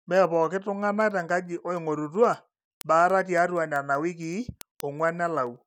mee pooki tung'anak tenkaji oing'orutua baata tiatua nena wikii ong'wan nelau